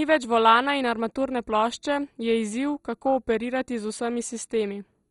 ni več volana in armaturne plošče, je izziv, kako operirati z vsemi sistemi?